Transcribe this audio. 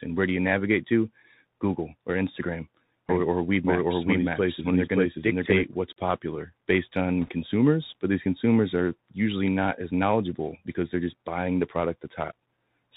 And where do you navigate to? Google or Instagram or, or Weedmaps, one of these places, and they're going to dictate what's popular based on consumers. But these consumers are usually not as knowledgeable because they're just buying the product that's hot.